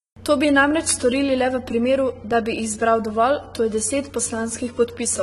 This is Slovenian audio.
To bi namreč storil le v primeru, da bi jih zbral dovolj, to je deset poslanskih podpisov.